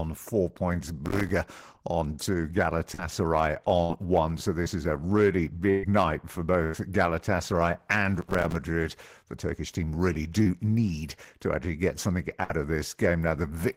on four points. Brugge on two. Galatasaray on one. So this is a really big night for both Galatasaray and Real Madrid. The Turkish team really do need to actually get something out of this game. Now, the victory